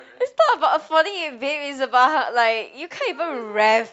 it's not about affording it babe is about how like you can't even rev